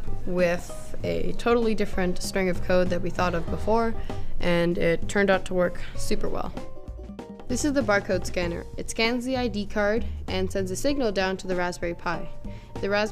with a totally different string of code that we thought of before, and it turned out to work super well. This is the barcode scanner. It scans the ID card and sends a signal down to the Raspberry Pi. The Raspberry